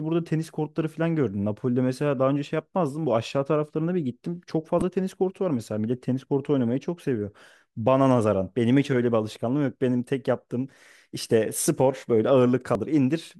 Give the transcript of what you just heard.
burada tenis kortları falan gördüm. Napoli'de mesela daha önce şey yapmazdım. Bu aşağı taraflarına bir gittim. Çok fazla tenis kortu var mesela. Millet tenis kortu oynamayı çok seviyor. Bana nazaran. Benim hiç öyle bir alışkanlığım yok. Benim tek yaptığım işte spor böyle ağırlık kaldır indir.